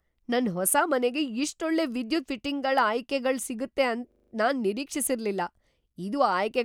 ನನ್ ಹೊಸ ಮನೆಗೆ ಇಷ್ಟ್ ಒಳ್ಳೆ ವಿದ್ಯುತ್ ಫಿಟ್ಟಿಂಗ್‌ಗಳ್ ಆಯ್ಕೆ ಗಳ್ ಸಿಗುತ್ತೆ ಅಂತ್ ನಾನ್ ನಿರೀಕ್ಷಿಸಿರ್ಲಿಲ್ಲ - ಇದು ಆಯ್ಕೆಗಳ